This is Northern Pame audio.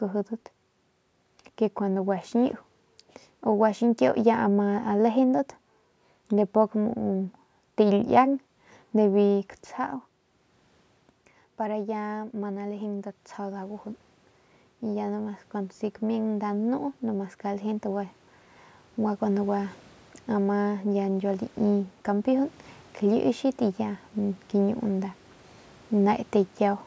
lankijidat ke kuandu gaxñiu kun guaxiñkiu ama lejendat ni pik taliaung nibiu katsau para ya ma nalejendat tsjau dagujun ya nomas si kamiang nnu numas kalejent kun ama ya lai kampiujun lixat y ya kañu nda net kiau.